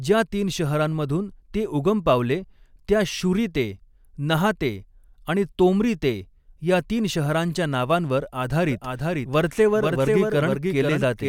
ज्या तीन शहरांमधून ते उगम पावले त्या शुरी ते, नहा ते आणि तोमरी ते ह्या तीन शहरांच्या नावांवर आधारीत वरचेवर वर्गीकरण केले जाते.